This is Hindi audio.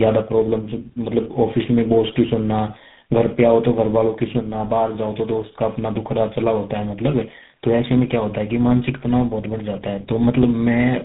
ज़्यादा प्रॉब्लम्स मतलब ऑफिस में बॉस की सुनना घर पे आओ तो घर वालों की सुनना बाहर जाओ तो दोस्त का अपना दुखड़ा चला होता है मतलब तो ऐसे में क्या होता है कि मानसिक तनाव बहुत बढ़ जाता है तो मतलब मैं